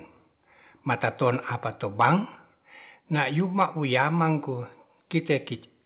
matato apato bank nayuma puyamang ku kite kit